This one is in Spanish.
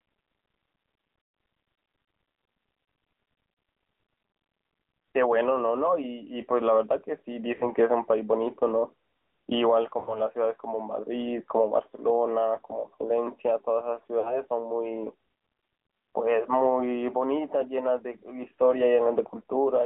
Qué bueno, ¿no? ¿No? Y, y pues la verdad que sí, dicen que es un país bonito, ¿no? Igual como las ciudades como Madrid, como Barcelona, como Valencia, todas esas ciudades son muy Pues muy bonitas, llenas de historia, llenas de cultura,